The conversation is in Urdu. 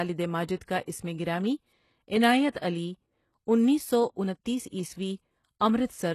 والد ماجد کا اسمِ گرامی عنایت علی اُنیس سو انتیس عیسوی امرتسر